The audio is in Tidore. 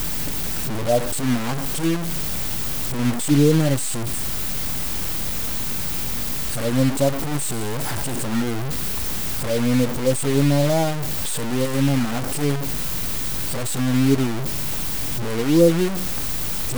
goraci ma ake ngom ciru ena rasi, rai ongom capu se ake kambo, rai ngone poloso ena la sodia ena ma ake rasi ngom yuru, bolo uage ngom